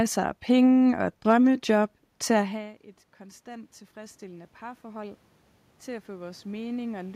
masser af penge og et drømmejob, til at have et konstant tilfredsstillende parforhold, til at få vores mening og